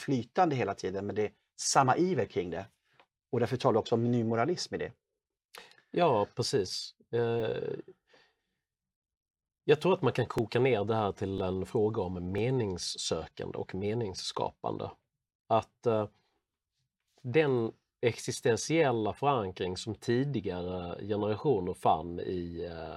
flytande hela tiden, men det är samma iver kring det. Och därför talar vi också om nymoralism i det. Ja, precis. Eh, jag tror att man kan koka ner det här till en fråga om meningssökande och meningsskapande att eh, den existentiella förankring som tidigare generationer fann i eh,